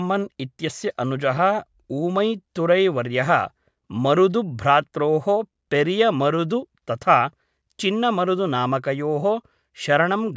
इत्यस्य अनुजः ऊमैत्तुरै वर्यः मरुदुभ्रात्रोः पेरियमरुदु तथा चिन्नमरुदु नामकयोः शरणं